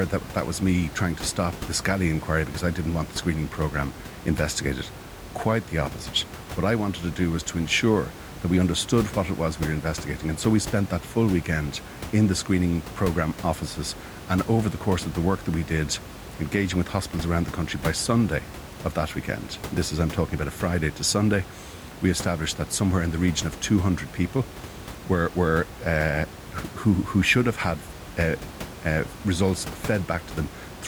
that that was me trying to stop the Scally inquiry because I didn't want the screening programme investigated. Quite the opposite. What I wanted to do was to ensure that we understood what it was we were investigating. And so we spent that full weekend in the screening program offices and over the course of the work that we did, engaging with hospitals around the country by Sunday of that weekend. And this is, I'm talking about a Friday to Sunday. We established that somewhere in the region of 200 people were, were, uh, who, who should have had uh, uh, results fed back to them.